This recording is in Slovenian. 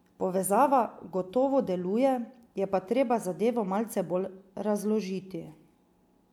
Povezava gotovo deluje, je pa treba zadevo malce bolj razložiti.